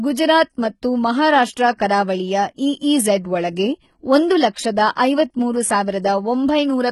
ಗುಜರಾತ್ ಮತ್ತು ಮಹಾರಾಷ್ಟ್ರ ಕರಾವಳಿಯ ಇಇಜಡ್ ಒಳಗೆ 1, 53,